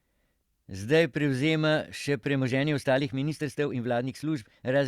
Zdaj prevzema še premoženje ostalih ministrstev in vladnih služb, razen